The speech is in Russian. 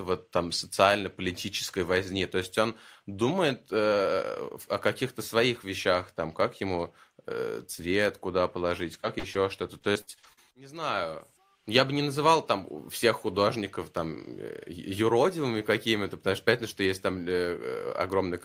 вот там социально-политической возни. То есть он думает э, о каких-то своих вещах, там, как ему э, цвет куда положить, как еще что-то. То есть, не знаю, я бы не называл там всех художников там э, юродивыми какими-то, потому что понятно, что есть там э, э, огромное